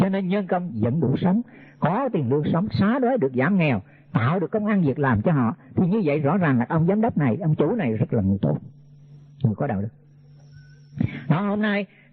cho nên nhân công vẫn đủ sống có tiền lương sống xá đói được giảm nghèo tạo được công ăn việc làm cho họ thì như vậy rõ ràng là ông giám đốc này ông chủ này rất là người tốt người có đạo đức đó hôm nay